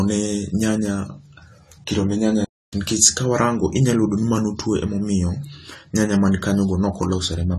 ne nyanya ,nikech kawarango inyalo yudo ni mano tuo emomiyo nyanya ma kanyo go ne ok olosore